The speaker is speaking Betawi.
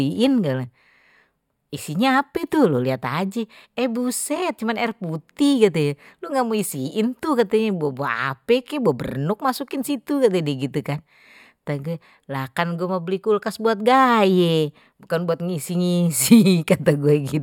beliin isinya apa itu lu lihat aja eh buset cuma air putih katenye, loe ga mau isiin tuh buah buahan, buah ape buah berenuk loe masukin situ, kate gue, lha kan emang gue beli kulkas buat gaye bukan buat ngisi ngisi kata gua gitu